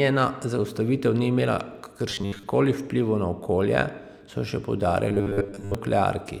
zaustavitev ni imela kakršnihkoli vplivov na okolje, so še poudarili v nuklearki.